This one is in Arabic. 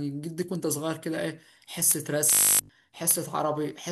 جدك وانت صغير كده ايه حصه رسم حصه عربي حصه